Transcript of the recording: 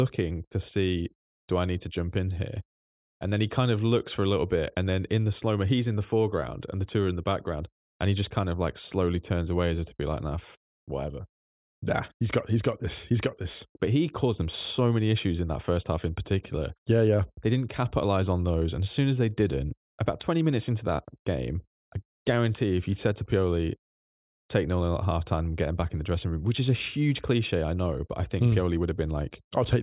looking to see, do I need to jump in here? And then he kind of looks for a little bit. And then in the slow mo, he's in the foreground and the two are in the background. And he just kind of like slowly turns away as if to be like, nah, whatever nah, he's got he's got this. He's got this. But he caused them so many issues in that first half in particular. Yeah, yeah. They didn't capitalize on those. And as soon as they didn't, about 20 minutes into that game, I guarantee if you said to Pioli, take nil at half time, getting back in the dressing room, which is a huge cliche, I know, but I think mm. Pioli would have been like I'll take